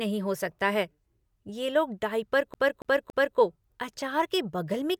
नहीं हो सकता है। ये लोग डायपर को अचार के बगल में